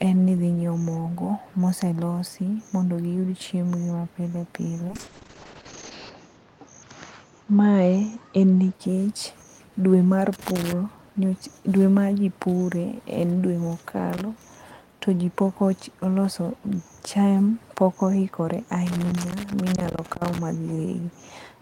en ni dhi ng'iewo mogo moselosi mondo giyud chiembgi mapile pile. Mae en nikech dwe ma ji pure en dwe mokalo, to ji pok ,cham pok oikore ahinya minyalo kaw madhi regi.